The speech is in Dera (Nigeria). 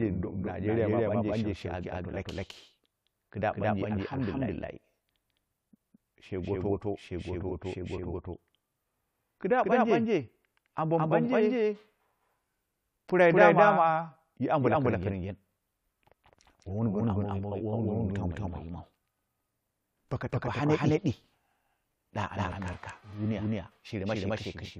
dong nigeriai ma sauki a gato laki alhamdulillahi, she goto, she goto, she goto, kɨdda ɓanje ambom ɓanje pɨrai dama yi ambo lakɨr injen wowun gɨn ambo wowun gɨn wutau ma yimau, boko tako hane ɗi ɗa america, duniya shire mashe kɨshimi